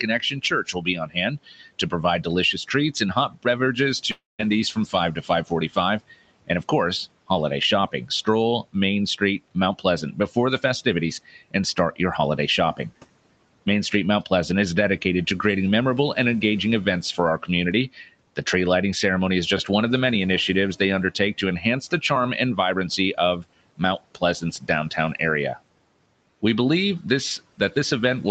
Connection Church will be on hand to provide delicious treats and hot beverages to attendees from 5 to 5:45, and of course, holiday shopping. Stroll Main Street, Mount Pleasant before the festivities and start your holiday shopping. Main Street Mount Pleasant is dedicated to creating memorable and engaging events for our community. The tree lighting ceremony is just one of the many initiatives they undertake to enhance the charm and vibrancy of Mount Pleasant's downtown area. We believe this that this event will